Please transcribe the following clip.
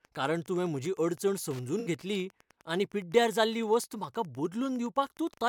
कारण तुवें म्हजी अडचण समजून घेतली आनी पिड्ड्यार जाल्ली वस्त म्हाका बदलून दिवपाक तूं